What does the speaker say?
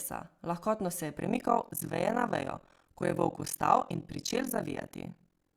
lahkotno se je premikal z veje na vejo, ko je volk vstal in pričel zavijati.